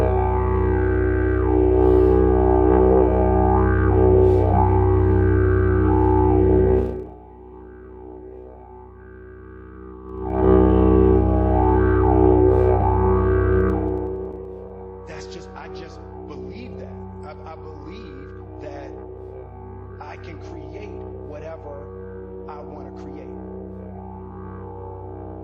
that's just, I just believe that. I, I believe that I can create whatever I want to create.